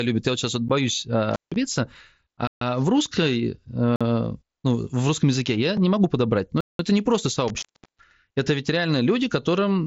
любят. Я вот сейчас вот боюсь а, ошибиться. А в русской, а, ну, в русском языке я не могу подобрать. Но это не просто сообщество. Это ведь реально люди, которым,